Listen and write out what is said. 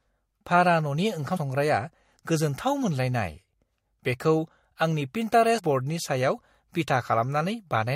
भारा न'नि ओंखाम संग्राया गोजोनथाव मोनलायनाय - बेखौ आंनि पिन्टारेस्ट ब'र्डनि सायाव बिथा खालामनानै बानायनाय